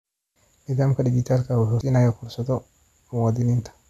Nidaamka dhijitaalka ah wuxuu siinayaa fursado muwaadiniinta.